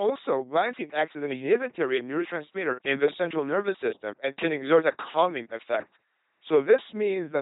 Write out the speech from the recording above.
Also, glycine acts as an inhibitory neurotransmitter in the central nervous system and can exert a calming effect so this means that